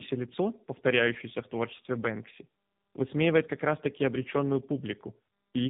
лицо, повторяющееся в творчестве Бэнкси, высмеивает как раз-таки обреченную публику и